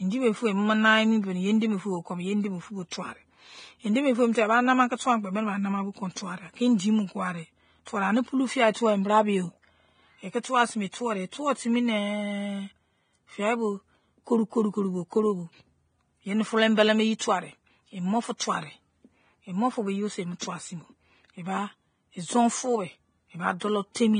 Edemefu emomo nai midoni yei edemefu boi emu towadei ebai nima kon towadeinil kpo towadei kon aki indi mu kuwadei anipula tiyai tuwoimi brabiyo. Ekon tuwasinbo yei tuwoidei etuwo temi nei fiyal bo̱ bo̱ kuru kuru, yei eni fulou enibele mo yi tuwadei, emufu tuwadei, emufu mo, yeibosei emu tuwasin bo, eba izon-fui bei